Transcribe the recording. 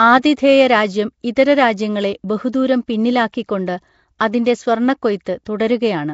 ആതിഥേയ രാജ്യം ഇതര രാജ്യങ്ങളെ ബഹുദൂരം പിന്നിലാക്കികൊണ്ട് അതിന്റെ സ്വർണക്കൊയ്ത്ത് തുടരുകയാണ്